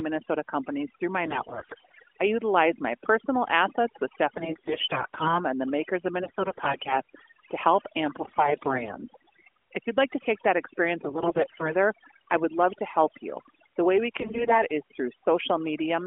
Minnesota companies through my networks. I utilize my personal assets with stephaniesdish.com and the Makers of Minnesota podcast to help amplify brands. If you'd like to take that experience a little bit further, I would love to help you. The way we can do that is through social media